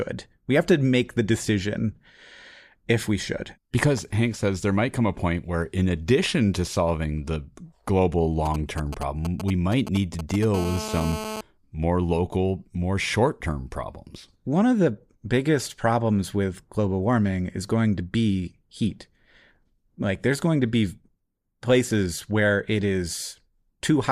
should. We have to make the decision if we should. Because Hank says there might come a point where, in addition to solving the global long term problem, we might need to deal with some more local, more short term problems. One of the biggest problems with global warming is going to be heat. Like, there's going to be places where it is too